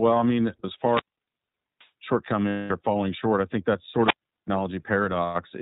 well, I mean, as shortcomings or falling short, I think that's sort technology paradox